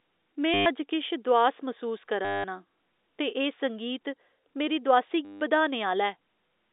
में अज्ज किश दोआस मसूस करा 'रना आं ते एह् संगीत मेरी दोआसी बधाने आह्‌ला ऐ।